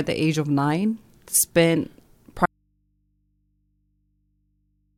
at the age of nine, spent primary,